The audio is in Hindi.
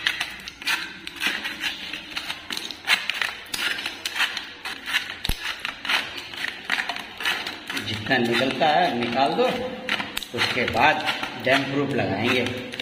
निकाल दो उसके बाद डैम प्रूफ लगाएंगे